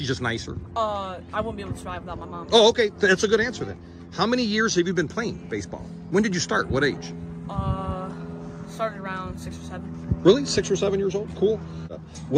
just nicer? Uh, I wouldn't be able to survive without my mom. Oh, okay, that's a good answer then. How many years have you been playing baseball? When did you start? What age? Uh, started around six or seven. Really? Six or seven years old? Cool. What